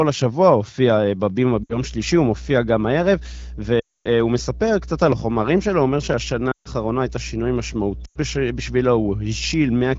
השבוע, הופיע אה, בבימה ביום שלישי, הוא מופיע גם הערב, והוא מספר קצת על החומרים שלו, הוא אומר שהשנה האחרונה הייתה שינוי משמעותי בשבילו, הוא השיל 100